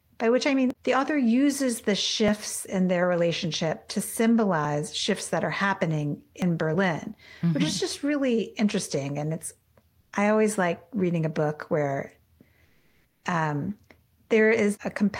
By which I mean the author uses the shifts in their relationship to symbolize shifts that are happening in Berlin, mm-hmm. which is mm-hmm. just really interesting. And it's, I always like reading a book where um, there is a compelling